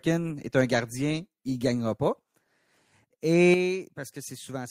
est un gardien, il ne gagnera pas. Et parce que c'est souvent